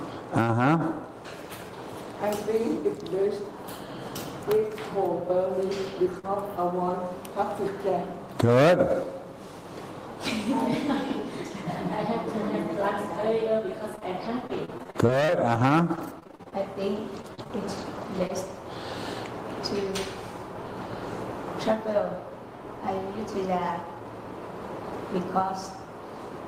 Uh-huh. I think it's best if for early because I want to African. Good. I have to have lunch earlier because I'm hungry. Good, uh-huh. I think it's best to travel Ayutthaya because